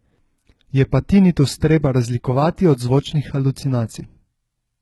Je pa tinitus treba razlikovati od zvočnih halucinacij.